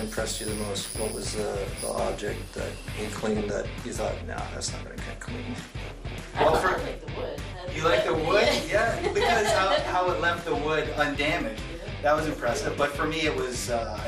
impressed you the most? What was the, the object that you cleaned that you thought, no, nah, that's not going to get clean? Well, I like the wood. you like the wood? Yeah, because how, how, it left the wood undamaged. That was impressive. But for me, it was, uh, I